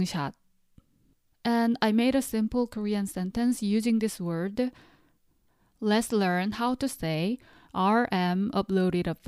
And I made a simple Korean sentence using this word. Let's learn how to say RM uploaded a